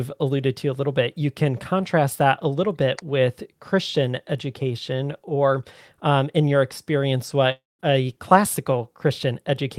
alluded to a little bit, you can contrast that a little bit with Christian education, or um, in your experience, what a classical Christian education